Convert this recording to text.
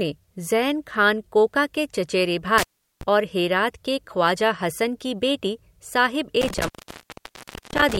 ज़ैन खान कोका के चचेरे भाई और हेरात के ख्वाजा हसन की बेटी साहिब